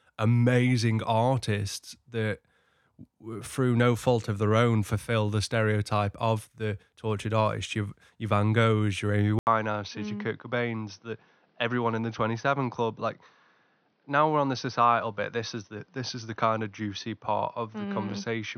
amazing artists that through no fault of their own, fulfill the stereotype of the tortured artist. Your, your Van Goghs, your Amy Winehouses, mm. your Kurt Cobains, the everyone in the Twenty Seven Club. Like now we're on the societal bit. This is the this is the kind of juicy part of the mm. conversation